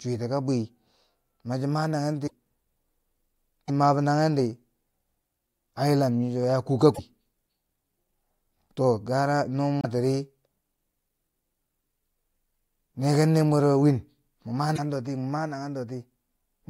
cwiti ka bwi ma chama nanghenti mabo nanghen di a yiilam nii wo a kuu ka kwii. To gara no mo matiri, neken ner mwero win mo ma nanghendoti, mo ma nanghendo ti,